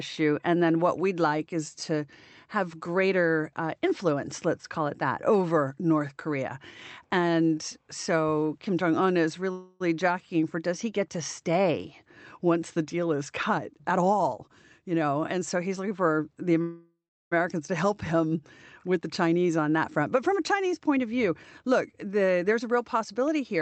issue. And then what we'd like is to have greater uh, influence, let's call it that, over North Korea. And so Kim Jong un is really jockeying for does he get to stay once the deal is cut at all? you know. And so he's looking for the Americans to help him with the Chinese on that front. But from a Chinese point of view, look, the, there's a real possibility here